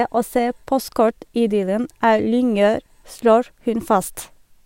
å se postkort-idyllen, er Lyngør, slår hun fast.